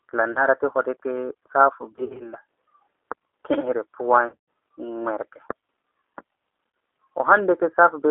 ti la nara ti fu dikɛ saafi beele la ki'isɛ di puan, ŋmɛregɛ. Fu san dikɛ saafi beele